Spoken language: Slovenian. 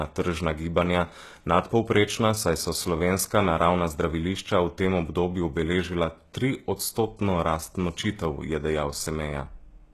tržna gibanja nadpovprečna, saj so slovenska naravna zdravilišča v tem obdobju beležila triodstotno rast nočitev, je dejal Semeja.